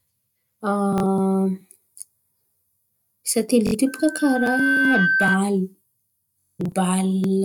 satelita io baka karà bala bala